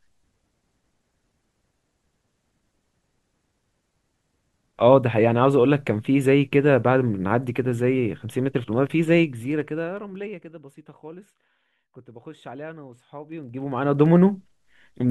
اه ده حقيقي يعني عاوز اقول لك كان في زي كده بعد ما بنعدي كده زي 50 متر في الميه في زي جزيره كده رمليه كده بسيطه خالص كنت بخش عليها انا واصحابي ونجيبوا معانا دومينو